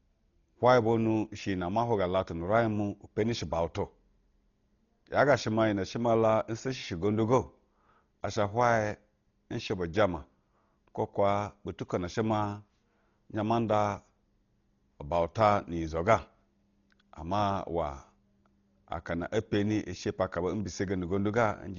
Hwaye bwonu i she iyi ne ama hwuga latu nu-uraij mu, impeni shi ubautu o, yaa ga she maa iyi ne she maa la nseshi shi ugondo ga o, asha hwaye nshe bujama kwo kuwa butu ko na she maa zhe ma nda ubauta nu-untiza ga. Ama uwa akana empeni bu, bi shepa aka bee mbisegeni ugondu ga. Nje